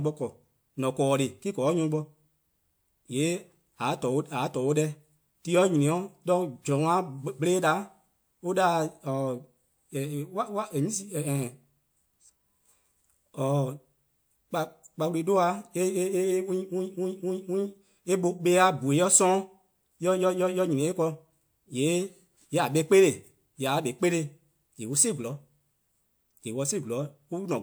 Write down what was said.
'sluh bo :korn :an-a' :korn-deh+ me-: :korn 'de nyor+ bo, :yee' :mor :a :torne'-uh deh, :yee' :mor ti nyni 'o 'do zorn 'we-eh-a 'gble 'da 'an 'da-dih-a kpa wlu 'duhba-' eh buh+-a :bhue' 'yor 'sororn' :mor eh 'nyi 'o eh ken :yee' :a bla kpole-eh: :mor :a 'bla 'kpole'-eh :yee' on 'si 'zorn, :yee' :mor on 'si 'zorn, an-a'